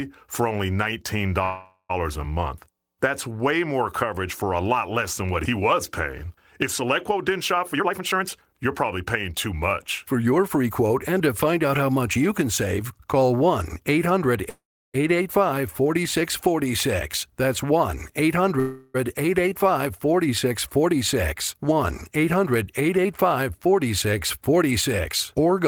for only $19 a month. That's way more coverage for a lot less than what he was paying. If SelectQuote didn't shop for your life insurance,